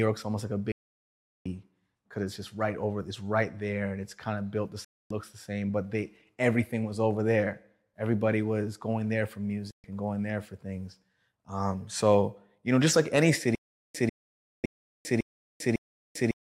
York's almost like a big city because it's just right over, it's right there, and it's kind of built the same, looks the same, but they everything was over there. Everybody was going there for music and going there for things. Um, so you know, just like any city,